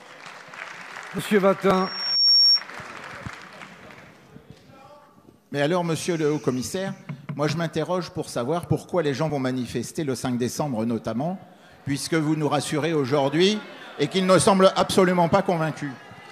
Monsieur Vatin. Mais alors, monsieur le haut-commissaire, moi je m'interroge pour savoir pourquoi les gens vont manifester le 5 décembre notamment, puisque vous nous rassurez aujourd'hui et qu'ils ne semblent absolument pas convaincus.